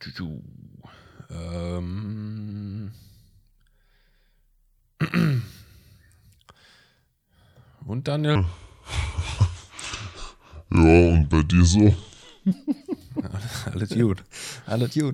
ähm. Und Daniel? ja, und bei dir so? Alles gut. Alles gut,